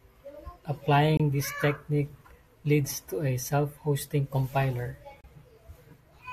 Applying this technique leads to a self-hosting compiler.